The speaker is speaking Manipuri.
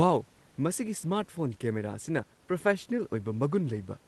ꯋꯥꯎ! ꯃꯁꯤꯒꯤ ꯁ꯭ꯃꯥꯔꯠ ꯐꯣꯟ ꯀꯦꯃꯦꯔꯥ ꯑꯁꯤꯅ ꯄ꯭ꯔꯣꯐꯦꯁꯅꯦꯜ ꯑꯣꯏꯕ ꯃꯒꯨꯟ ꯂꯩꯕ